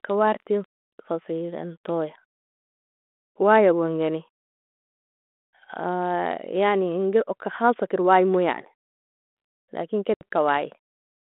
kawartin faseilan toya, waigon geni yani inger okka khalsaker waimo yani, lakin kedeka wai.